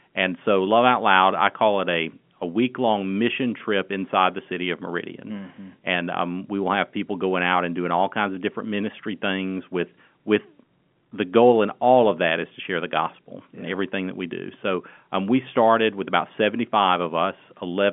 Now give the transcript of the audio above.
And so, Love Out Loud, I call it a a week long mission trip inside the city of Meridian. Mm-hmm. And um, we will have people going out and doing all kinds of different ministry things with, with the goal in all of that is to share the gospel yeah. in everything that we do. So um, we started with about 75 of us 11